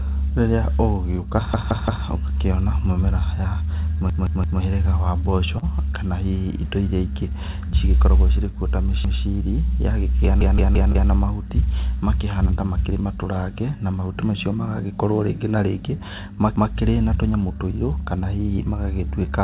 Rĩrĩrĩa ũgũgĩũka ũgakĩona mĩmera ya mũhĩrĩga wa mboco kana hihi indo iria ingĩ cigĩkoragwo cirĩkuo ta mĩciri. Yagĩkĩgĩa na mahuti makĩhana tarĩ matũrange na mahuti macio magagĩkorwo rĩngĩ na rĩngĩ makĩrĩ na tũnyamũ tuĩrũ kana hihi magagĩtuĩka